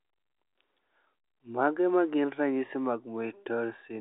Mage magin ranyisi mag Muir Torre